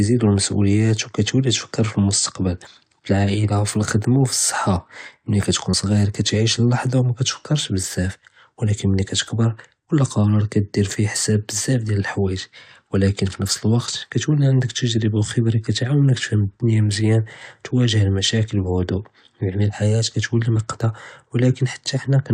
קַיִזִידוּ אֶל-מַסְאוּלִיַּات וְקַתּוֹלִי תְּפַכֵּר פִי אֶל-מֻסְתַקְבַּל, פִי אֶל-עַאִילַה, פִי אֶל-חֻדְמַה וְאֶל-פְּצַחַה. מֵלִי קַתּוּן סְغִיר קַתְעִיש לَحْظָة וְמַתְפַּכֵּרְש בְּزַאף, וּלָקִין מֵלִי קַתְכַבֵּּر כֻּלּוּ קְרַאר קַתְדִיר פִيه חِסָאב בְּزַאף דִיַאל לַחְוָאיִג. וּלָקִין פִי נְפְס אֶל-וַקְת קַתּוֹלִי עַנדַכ תַגְرِبָּה וְחִכְרָה, קַתְעַוְּנַכ תְּפְهַם דּוּנְיָא מְזְיַּאן, תְּוַאֲגِه אֶל-مְشַاكِل בּِهُدُوء. יַעְנִי אֶל-חַיַاة קַתּוֹלִי מְעַקְּדָה, וּלָקִין חַتّى חַנָּא